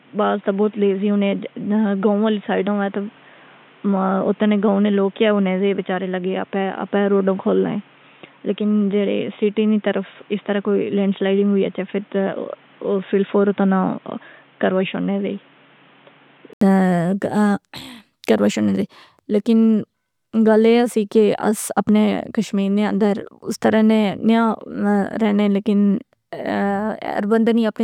بعض ،،تہ بہت لیذی ہونے گاؤں والی سائڈوں وے تہ اتھاں نے گاؤں نے لوگ کیا ہونے زے، بیچارے لگے آپے، آپے روڈاں کھولناۓ۔ لیکن جیڑے سیٹی نیں طرف اس طرح کوئی لینڈ سلائڈنگ ہوئی ا ھے فر تہ او فوری طورنال کروائی شوڑنے دی۔ لیکن گل اے اسی کہ اس اپنے کشمیر نے اندر اس طرح نے نیا رہنے لیکن اربندے نی اپنی